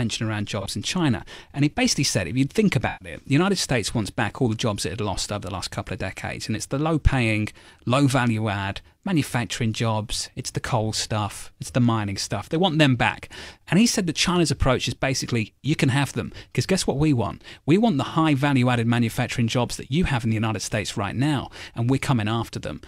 tension around jobs in China. And he basically said, if you think about it, the United States wants back all the jobs it had lost over the last couple of decades. And it's the low paying, low value add, manufacturing jobs, it's the coal stuff, it's the mining stuff. They want them back. And he said that China's approach is basically you can have them because guess what we want? We want the high value added manufacturing jobs that you have in the United States right now, and we're coming after them.